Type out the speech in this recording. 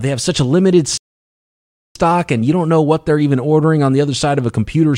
they have such a limited stock, and you don't know what they're even ordering on the other side of a computer